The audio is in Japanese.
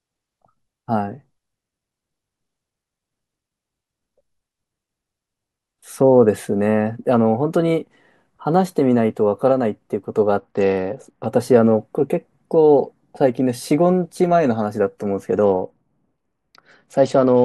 はい。そうですね。あの、本当に話してみないとわからないっていうことがあって、私、あの、これ結構最近ね、4、5日前の話だと思うんですけど、最初あ